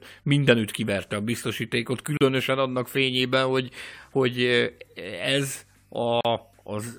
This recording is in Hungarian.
mindenütt kiverte a biztosítékot, különösen annak fényében, hogy, hogy ez a az,